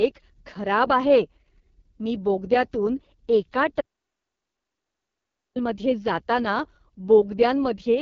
खराब आहे. मी बोगद्यातून एका टर्मिनलमध्ये जाताना, बोगद्यांमध्ये